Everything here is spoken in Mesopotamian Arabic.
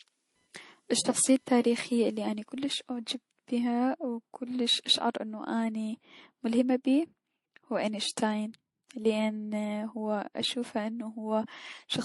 الشخصية التاريخية الي اني كلش اعجبت بيها و كلس اشعر انو اني ملهمة بيه هو انشتاين لأن اشوفه انو هو